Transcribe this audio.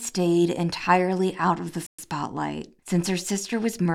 stayed entirely out of the spotlight since her sister was